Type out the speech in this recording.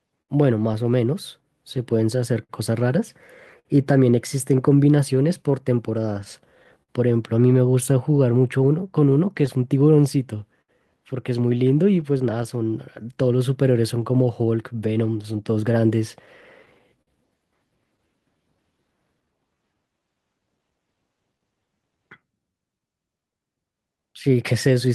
bueno, más o menos, se pueden hacer cosas raras y también existen combinaciones por temporadas. Por ejemplo, a mí me gusta jugar mucho uno con uno que es un tiburoncito, porque es muy lindo y pues nada, son todos los superiores son como Hulk, Venom, son todos grandes. Sí, que se